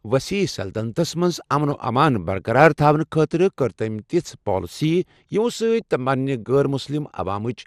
وسیع سلطنتس منٛز امن و امان برقرار تھاونہٕ خٲطرٕ کٔر تٔمۍ تِژھٕ پالسیہٕ یِمَو سۭتۍ تٔمِس پنٛنہِ غٲر مسلم عوامٕچ